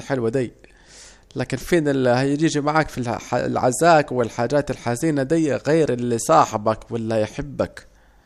الحلوه دي، لكن فين الي هيجي معاك في عزاك والحاجات الحزينة ديه غير الي صاحبك والي هيحبك